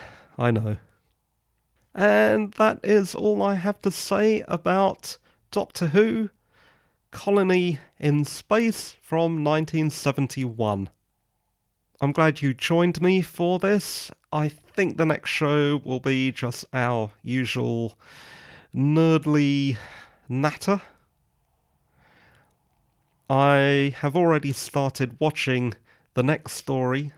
I know. And that is all I have to say about Doctor Who Colony in Space from 1971. I'm glad you joined me for this. I think the next show will be just our usual nerdly natter. I have already started watching the next story,